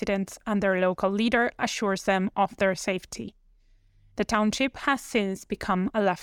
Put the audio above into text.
residents and their local leader assures them of their safety. The township has since become a